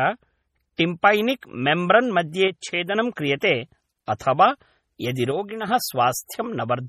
tympanic membrane मध्ये छेदनं क्रियते अथवा यदि रोगिणः स्वास्थ्यं न